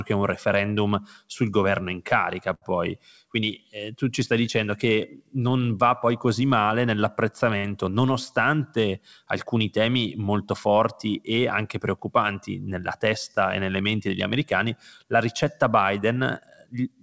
che un referendum sul governo in carica poi, quindi eh, tu ci stai dicendo che non va poi così male nell'apprezzamento nonostante alcuni temi molto forti e anche preoccupanti nella testa e nelle menti degli americani, la ricetta Biden